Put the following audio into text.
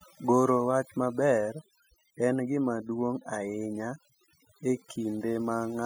Goro wach maber en gima duong’ ahinya e kinde ma